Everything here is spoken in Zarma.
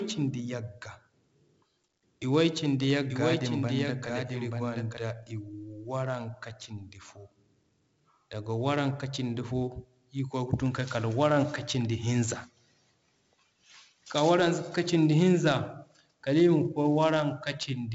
cindi yagga, iway cindi yagga din banda kala waranka cindi fo, daga waranka cindi fo ir kwaay ka tun kay kala waranka cindi hinza, waranka cindi hinza kala ir ma kwaay waranka cindi